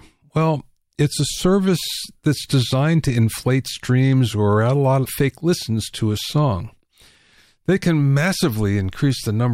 Well, it's a service that's designed to inflate streams or add a lot of fake listens to a song. They can massively increase the number